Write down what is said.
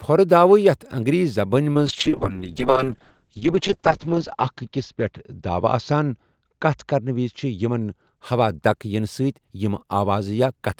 پھورٕ داوٕ یَتھ اَنٛگریٖزی زَبان مَنٛز چھِ ونٔنہٕ یِوان یمہٕ وُچھتھ تتھ مَنٛز اَکھ أکِس پؠٹھ دَاوٕ آسان، کتھ کرنہٕ وِزِ چھِ یِمن ہَوا دکٔہ ینہٕ سۭتۍ یمہٕ آواز یا کتھ